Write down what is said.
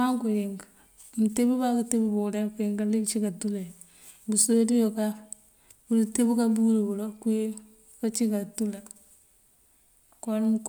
Bëmankuŋ yink mëtíb bá këtíb bul rek këwín kalik cí katule. Bësotiyo kak këru tíb kabuul bul këwín bací katulá. Kon mënko